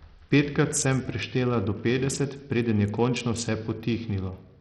Petkrat sem preštela do petdeset, preden je končno vse potihnilo.